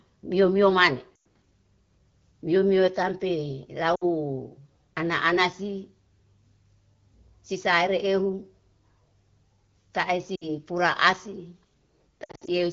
mio mio mane, mio mio sampe lau ana anasi, sisai re'ehu taesi pura asi tasieusi